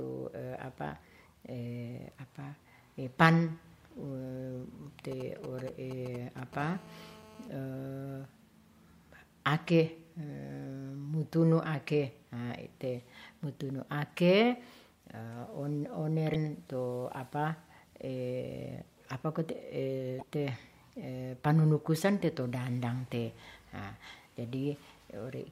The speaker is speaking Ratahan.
tu ore'e ake mutunu ake. oneren tu panunukusan teto dandang te. Haa jadi ore'